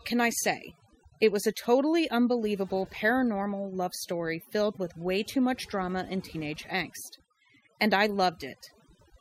can I say? It was a totally unbelievable paranormal love story filled with way too much drama and teenage angst. And I loved it.